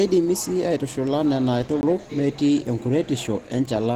Keidimi sii aaitushula Nena aitubulu metii enkuretisho enchalan